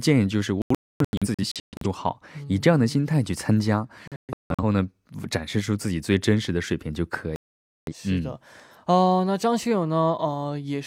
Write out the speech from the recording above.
建议，就是无论输赢，自己喜欢就好，以这样的心态去参加，嗯，然后呢，展示出自己最真实的水平就可是的。哦，那张学友呢？呃，也